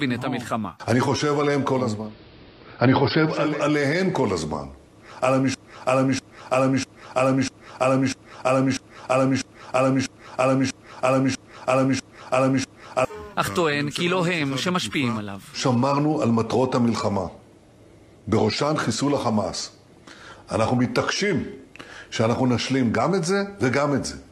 בקבינט המלחמה. אני חושב עליהם כל הזמן. אני חושב עליהם כל הזמן. על המשפחות אך אה, טוען כי לא הם שמשפיעים עליו. שמרנו על מטרות המלחמה, בראשן חיסול החמאס. אנחנו מתעקשים שאנחנו נשלים גם את זה וגם את זה,